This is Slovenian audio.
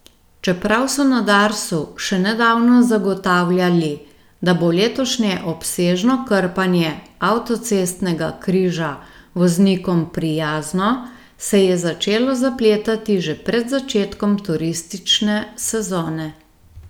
Čeprav so na Darsu še nedavno zagotavljali, da bo letošnje obsežno krpanje avtocestnega križa voznikom prijazno, se je začelo zapletati že pred začetkom turistične sezone.